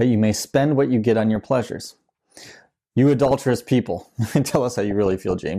that you may spend what you get on your pleasures. You adulterous people. Tell us how you really feel, James.